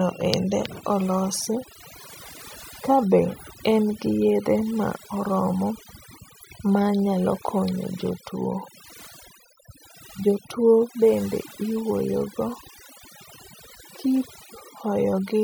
no ende olosi ka be en gi yedhe ma oromo manyalo konyo jotuo. Jotuo bende iwuoyo go kipuoyo gi